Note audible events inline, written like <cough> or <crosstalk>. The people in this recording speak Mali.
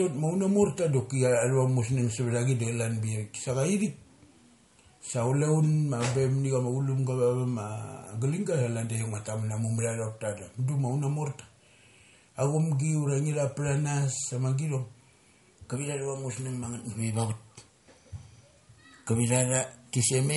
sot ma unamorta doki a thava musnung sa vtha chi di chalan biavik sa chai ithik, sachule un ma <noise> chule unmaum bemani chama chulumga avama a galing ga chalan daithik ngua taman na muk mum athathopta da mudu ma aunamorta. Achumgi ura ngi thup pthanas ama gi thong. Kavitha athavamusng ma ngave vavat. Kavitha tha semes